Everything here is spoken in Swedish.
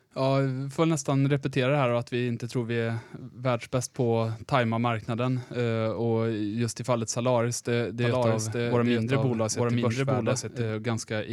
Ja, vi får nästan repetera det här och att vi inte tror vi är världsbäst på att tajma marknaden. Uh, och just i fallet Salaris, det, det, är ett av våra mindre bolag sett till börsvärde, uh, ganska